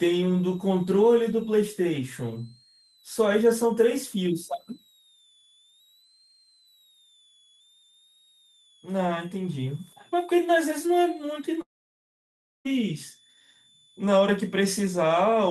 tem um do controle do PlayStation. Só aí já são três fios, sabe? Ah, entendi. Mas porque às vezes não é muito vezes. Na hora que precisar ou